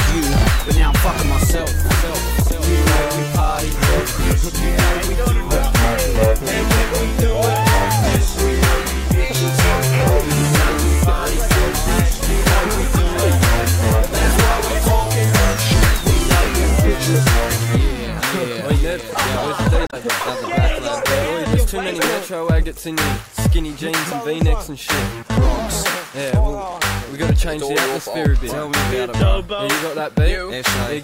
you, but now I'm fucking myself. myself. the back There's too many metro agates in your skinny jeans and v-necks and shit. Yeah, well, we gotta change the atmosphere a bit. Tell me about it, bro. Yeah, you got that beat? Yeah,